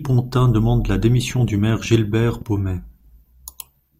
demandent la démission du maire Gilbert Baumet.